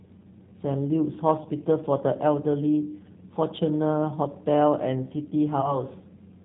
Saint Luke's Hospital for the Elderly Fortuna Hotel and City House